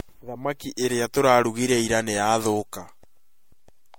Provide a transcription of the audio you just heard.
Thamaki ĩrĩa tũrarũgĩre ira nĩ yathũka